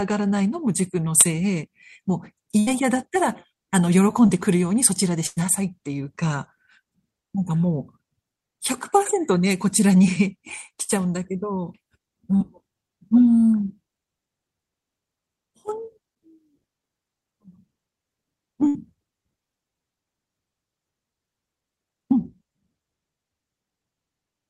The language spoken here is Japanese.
上がらないのも塾のせい、もう、いやいやだったら、あの、喜んでくるようにそちらでしなさいっていうか、なんかもう、100%ね、こちらに 来ちゃうんだけど、うん、うん、うん、うん、